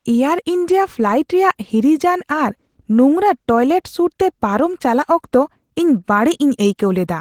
air India flight ᱨᱮᱭᱟᱜ ᱦᱤᱨᱤᱡᱽᱟᱱ ᱟᱨ ᱱᱳᱝᱨᱟ ᱴᱚᱭᱞᱮᱴ ᱥᱩᱨᱛᱮ ᱯᱟᱨᱚᱢ ᱪᱟᱞᱟᱜ ᱚᱠᱛᱚ ᱤᱧ ᱵᱟᱹᱲᱤᱡᱽᱼᱤᱧ ᱟᱹᱭᱠᱟᱹᱣ ᱞᱮᱫᱟ